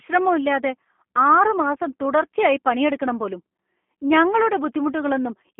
വിശ്രമവും ഇല്ലാതെ ആറ് മാസം തുടർച്ചയായി പണിയെടുക്കണം പോലും; ഞങ്ങളുടെ ബുദ്ധിമുട്ടുകളൊന്നും